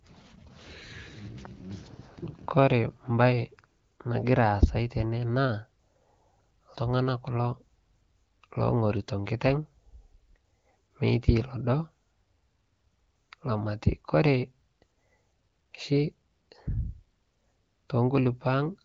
kore mbai nagiraa aasai tenee naa ltunganaa kuloo longoritoo nkiteng, meitai lodoo lomatii kore shii tonkulupoo aang